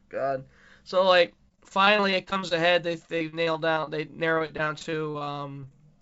God. So like, finally it comes ahead. They they nail down. They narrow it down to um,